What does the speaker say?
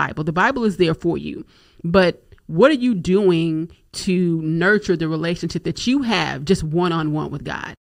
Bible, the Bible is there for you, but what are you doing to nurture the relationship that you have just one on one with God? Mm-hmm.